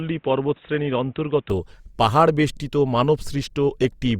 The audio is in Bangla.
পর্বতশ্রেণীর অন্তর্গত, পাহাড় বেষ্টিত মানব সৃষ্ট একটি